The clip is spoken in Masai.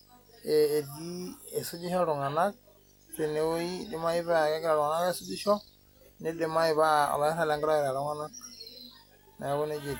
idimayu paa egira iltung'anak aisujisho ashu nidimayu naa, neeku nijia